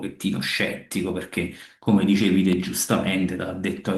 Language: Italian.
pochettino scettico perché, come dicevi te giustamente, da addetto ai